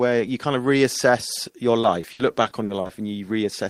where you kind of reassess your life. You look back on your life and you reassess